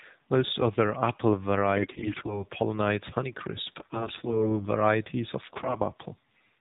Most other apple varieties will pollenize Honeycrisp, as will varieties of crabapple.